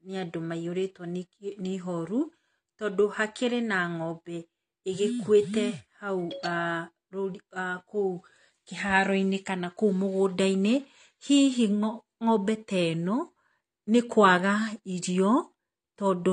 nĩ andũ maihũrĩtwo nĩ ihoru tondũ hakĩrĩ na ng'ombe ĩgĩkuĩte hau kĩharo-inĩ kana kũu mũgũnda-inĩ, hihi ng'ombe ta ĩno nĩ kwaga irio